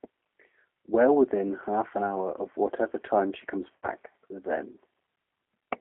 Well, within half an hour of whatever time she comes back, then.